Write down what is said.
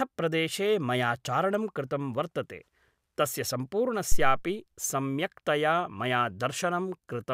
सोमनाथप्रदेशे मया चारणं कृतं वर्तते तस्य सम्पूर्णस्यापि सम्यक्तया मया दर्शनं